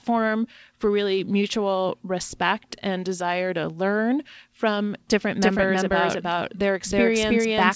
platform for really mutual respect and desire to learn from different members about their experience, background,